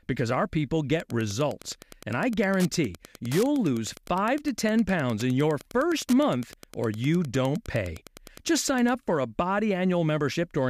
because our people get results. And I guarantee you'll lose 5 to 10 pounds in your first month or you don't pay. Just sign up for a BODi annual membership during